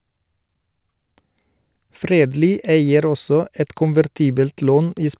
Fredly eier også et konvertibelt lån i